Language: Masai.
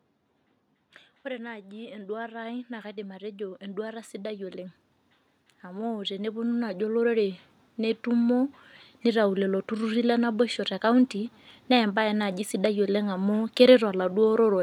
Ore naaji enduata aai naa kaidim atejo Enduata sidai oleng amu tenepuonu naaji olorere netumo neitau lelo tururi onaboisho tenkaonti naa kereto oladuoo orere